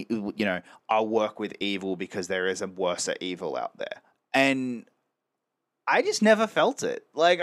you know, I'll work with evil because there is a worse evil out there. And I just never felt it. Like,